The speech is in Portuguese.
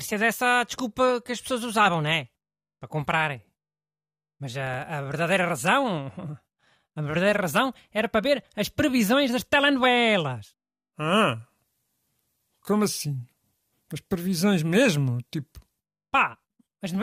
sido essa a desculpa que as pessoas usavam, né? Para comprarem. Mas a, a verdadeira razão. A verdadeira razão era para ver as previsões das telenovelas. Ah! Como assim? As previsões mesmo? Tipo. Pá! As